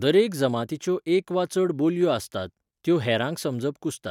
दरेक जमातीच्यो एक वा चड बोलयो आसतात, त्यो हेरांक समजप कुस्तार.